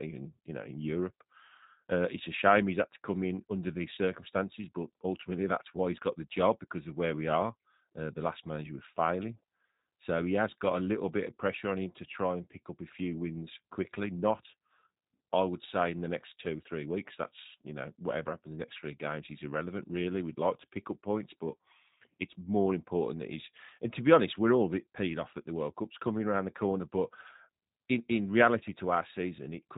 even, you know, in Europe. Uh, it's a shame he's had to come in under these circumstances, but ultimately that's why he's got the job because of where we are. Uh, the last manager was failing. So he has got a little bit of pressure on him to try and pick up a few wins quickly. Not I would say in the next two, three weeks, that's, you know, whatever happens in the next three games, he's irrelevant, really. We'd like to pick up points, but it's more important that he's. And to be honest, we're all a bit peed off that the World Cup's coming around the corner, but in, in reality to our season, it